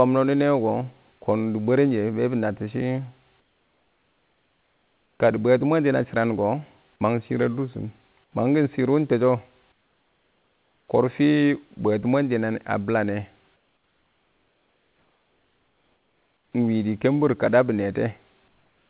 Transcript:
nɔ nɪ nɛ kɔ, kɔn dɪ bwərən shɛ, be bɪ nattɔ shɪ, ka dɪ bwɛtʊ mwɛnshɪnɛ a shɪran kɔ, mang shɪrr a dʊr shɪn. Mang kɪn shɪrr wɔ ɪng tɛshɔ, korfi bwetʊ mwɛnshɪnɛ a bɪlang nɛ ɪng wɪ dɪ kɘmbIr kada bɪ nɛ tɔ kɛ.